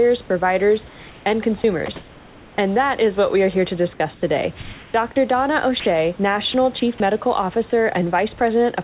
providers, and consumers. And that is what we are here to discuss today. Dr. Donna O'Shea, National Chief Medical Officer and Vice President of